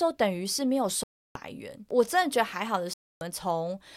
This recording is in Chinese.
候等于是没有收来源。我真的觉得还好的是，们从